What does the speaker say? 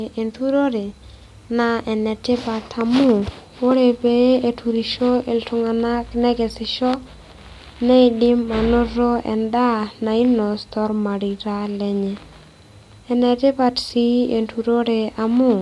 enturore naa enetipat amu ore pee eturisho iltung'anak nekesisho neidim anoto endaa nainos tormareita lenye enetipat sii enturore amu